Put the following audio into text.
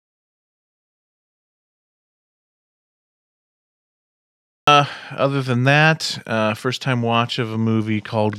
Uh, other than that, uh, first time watch of a movie called